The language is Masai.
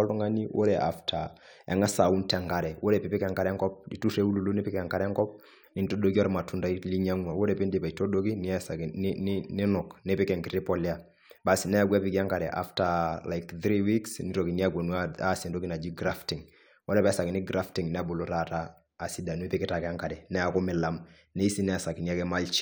oltung'ani ore cs[after]cs, eng'as aun tenkare, ore pipik enkare enkop iturr eululu nipik enkare enkop nintadoiki olmatundai linyang'wa ore piindip aitadoiki ninuk nipik enkiti polea, basi ore cs[after]cs cs[like]cs cs[three weeks]cs nitokini aaponu aas entoki naji cs[grafting]cs ore peesakini grafting nebulu taata aasidanu ipikita ake enkare neeku milam, neyeu sii neesakini ake cs[mulching]cs